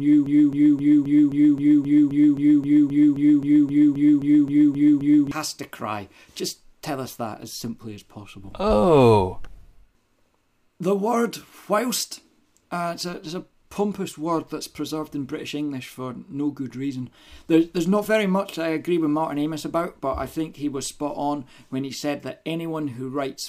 has to cry. Just Tell us that as simply as possible. Oh. The word whilst, uh, it's, a, it's a pompous word that's preserved in British English for no good reason. there's not very much I agree with Martin Amis about, but I think he was spot on when he said that anyone who writes